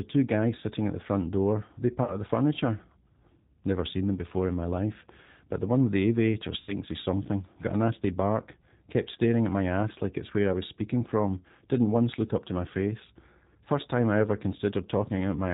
two guys sitting at the front door, they part of the furniture. Never seen them before in my life, but the one with the aviators thinks he's something. Got a nasty bark, kept staring at my ass like it's where I was speaking from, didn't once look up to my face. First time I ever considered talking out my